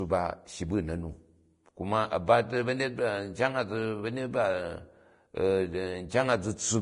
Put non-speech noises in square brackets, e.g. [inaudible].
a shyi bu u nanu, kuma a̱bat ba̱nyet, [hesitation] nkyang a zi tssup